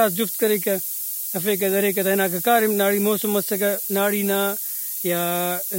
خراس جُفت کریکہ ہرفیکہ دریکہ تا ہناکہ کاریم نا اگہ موسم مسکہ ناڑی نا یا